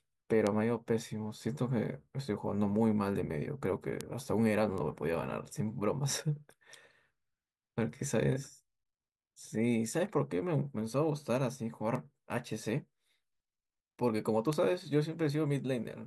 pero me ha ido pésimo. Siento que estoy jugando muy mal de medio. Creo que hasta un Heraldo no me podía ganar, sin bromas. Porque, ¿sabes? Sí, ¿sabes por qué me empezó a gustar así jugar HC? Porque como tú sabes, yo siempre he sido mid laner